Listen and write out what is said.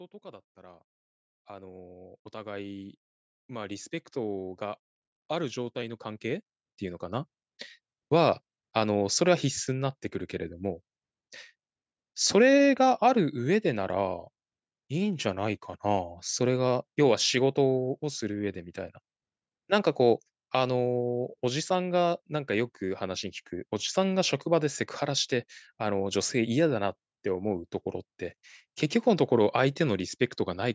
とかだったら、あのーお互い、まあリスペクトがある状態の関係っていうのかなは、あのーそれは必須になってくるけれども、それがある上でなら、いいんじゃないかな。それが、要は仕事をする上でみたいな。なんかこう、あのーおじさんが、なんかよく話に聞く、おじさんが職場でセクハラして、あのー女性嫌だなって思うところって、結局のところ相手のリスペクトがない